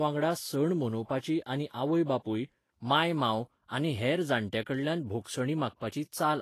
वांगडा सण मनोवपाची आनी आवय बापूय, मांय मांव आनी हेर जाण्ट्यां कडल्यान भोगसणी मागपाची चाल